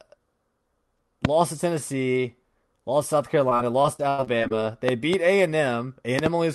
lost to Tennessee, lost South Carolina, lost Alabama. They beat A and M. A and M only